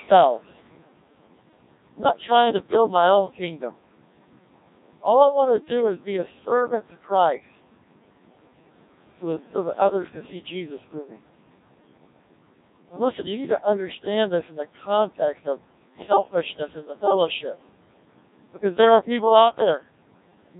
ourselves. I'm not trying to build my own kingdom. All I want to do is be a servant to Christ so that, so that others can see Jesus through me. And listen, you need to understand this in the context of selfishness in the fellowship. Because there are people out there,